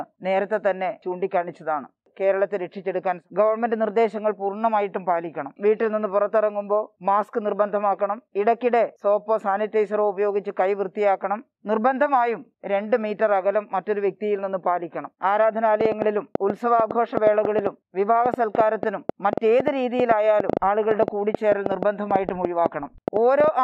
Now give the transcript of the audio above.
നേരത്തെ തന്നെ ചൂണ്ടിക്കാണിച്ചതാണ് കേരളത്തെ രക്ഷിച്ചെടുക്കാൻ ഗവൺമെന്റ് നിർദ്ദേശങ്ങൾ പൂർണ്ണമായിട്ടും പാലിക്കണം വീട്ടിൽ നിന്ന് പുറത്തിറങ്ങുമ്പോൾ മാസ്ക് നിർബന്ധമാക്കണം ഇടയ്ക്കിടെ സോപ്പോ സാനിറ്റൈസറോ ഉപയോഗിച്ച് കൈ വൃത്തിയാക്കണം നിർബന്ധമായും രണ്ട് മീറ്റർ അകലം മറ്റൊരു വ്യക്തിയിൽ നിന്ന് പാലിക്കണം ആരാധനാലയങ്ങളിലും ഉത്സവാഘോഷ വേളകളിലും വിവാഹ സൽക്കാരത്തിനും മറ്റേത് രീതിയിലായാലും ആളുകളുടെ കൂടിച്ചേരൽ നിർബന്ധമായിട്ടും ഒഴിവാക്കണം ഓരോ